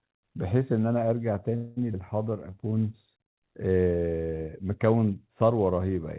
بحيث ان انا ارجع تاني للحاضر اكون آه، مكون ثروة رهيبة